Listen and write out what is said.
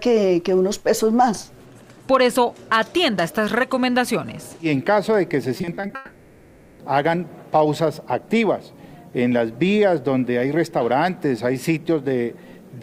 que unos pesos más. Por eso, atienda estas recomendaciones. Y en caso de que se sientan hagan pausas activas en las vías donde hay restaurantes, hay sitios de,